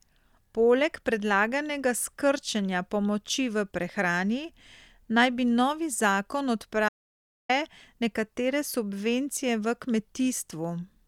Poleg predlaganega skrčenja pomoči v prehrani naj bi novi zakon odpravil nekatere subvencije v kmetijstvu.